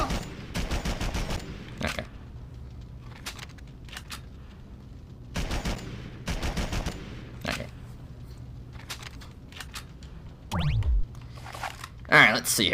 Okay. Okay. All right. Let's see